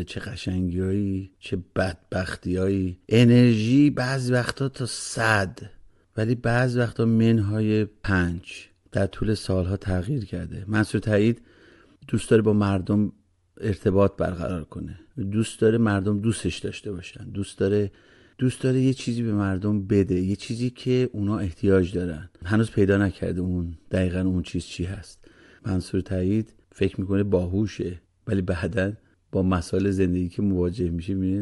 چه قشنگیایی چه بدبختیایی انرژی بعضی وقتا تا صد ولی بعضی وقتا منهای پنج در طول سالها تغییر کرده منصور تایید دوست داره با مردم ارتباط برقرار کنه دوست داره مردم دوستش داشته باشن دوست داره دوست داره یه چیزی به مردم بده یه چیزی که اونا احتیاج دارن هنوز پیدا نکرده اون دقیقا اون چیز چی هست منصور تایید فکر میکنه باهوشه ولی بعدا با مسائل زندگی که مواجه میشه میبینه